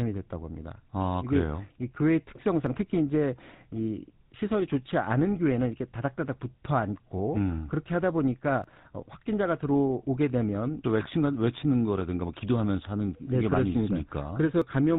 됐다고 합니다. 아, 그래요? 이 교회 특성상 특히 이제 이 시설이 좋지 않은 교회는 이렇게 다닥다닥 붙어 앉고 음. 그렇게 하다 보니까 어, 확진자가 들어오게 되면 또 외친 외치는 거라든가 뭐 기도하면서 하는 네, 게 그렇습니다. 많이 있으니까 그래서 감염